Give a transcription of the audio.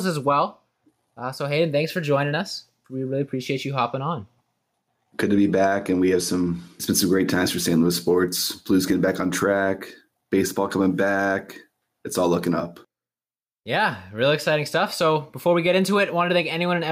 as well. Uh, so, Hayden, thanks for joining us. We really appreciate you hopping on. Good to be back, and we have some. It's been some great times for St. Louis sports. Blues getting back on track, baseball coming back. It's all looking up. Yeah, really exciting stuff. So before we get into it, wanted to thank anyone and